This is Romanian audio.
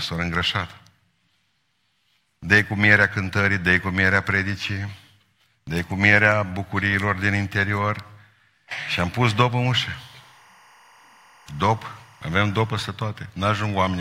s-au îngrășat de cu mierea cântării, de cu mierea predicii, de cu mierea bucuriilor din interior și am pus dop în ușă. Dop, avem dop să toate, Nu ajung oamenii